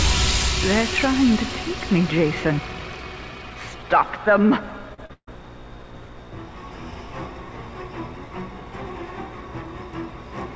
They're trying to take me, Jason stuck them.